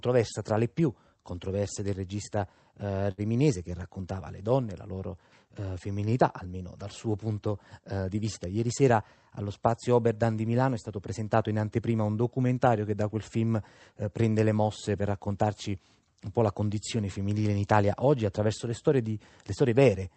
controversa tra le più controverse del regista eh, riminese che raccontava le donne, la loro eh, femminilità, almeno dal suo punto eh, di vista. Ieri sera allo spazio Oberdan di Milano è stato presentato in anteprima un documentario che da quel film eh, prende le mosse per raccontarci un po' la condizione femminile in Italia oggi attraverso le storie, di, le storie vere